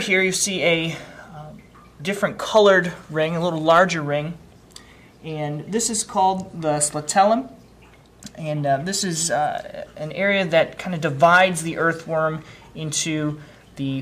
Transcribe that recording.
here, you see a uh, different colored ring, a little larger ring, and this is called the clitellum. And uh, this is uh, an area that kind of divides the earthworm into the